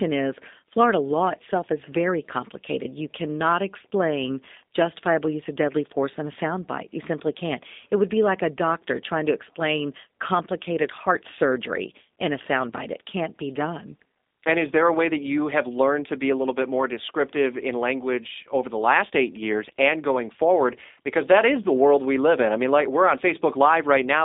is Florida law itself is very complicated. You cannot explain justifiable use of deadly force in a soundbite. You simply can't. It would be like a doctor trying to explain complicated heart surgery in a soundbite. It can't be done. And is there a way that you have learned to be a little bit more descriptive in language over the last eight years and going forward? Because that is the world we live in. I mean, like we're on Facebook Live right now,